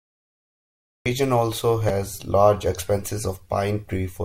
region also has large expanses of pine tree